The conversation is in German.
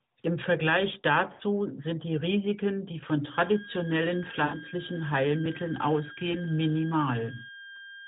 Im Vergleich dazu sind die Risiken, die von traditionellen pflanzlichen Heilmitteln ausgehen, minimal.